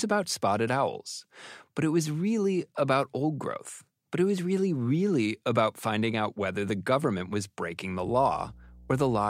about spotted owls, but it was really about old growth. But it was really, really about finding out whether the government was breaking the law or the law